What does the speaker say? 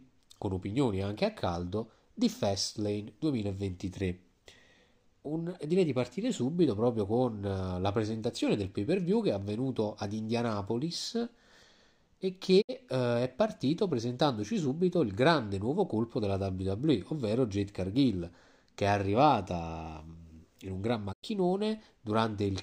con opinioni anche a caldo, di Fastlane 2023 un, direi di partire subito proprio con eh, la presentazione del pay per view che è avvenuto ad Indianapolis e che eh, è partito presentandoci subito il grande nuovo colpo della WWE, ovvero Jade Cargill, che è arrivata mm, in un gran macchinone durante il